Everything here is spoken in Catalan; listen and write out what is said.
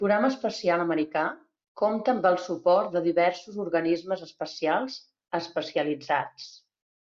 programa espacial americà compta amb el suport de diversos organismes espacials especialitzats.